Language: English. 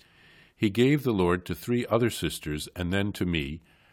He gave the Lord to three other sisters and then to me,